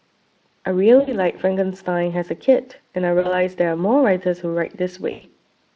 I really liked Frankenstein as a kid and I realised there are more writers who write this way